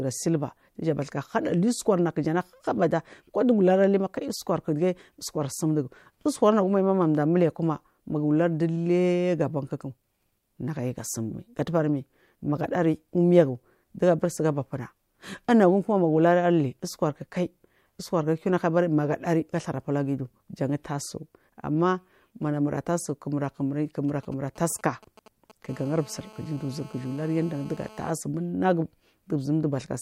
silba kija basuka hada du us kurna kijana habbada kudugu w r arlima kaiy uskurk de uskurk sum dugu. Uskur unagu aimanda mule kuma magu har duligu abak naga yi ga simmai magaɗar diigu dugu sun digaba funa inagum kuma ma nagu lur arlii uskurk kai maga ɗan digu gadhana fulagu amma mamura tahsuku kumur kumur kumura taɓika kigu har zir kija dauzun kija lur yanda duga tahsu munagu kizirdubasi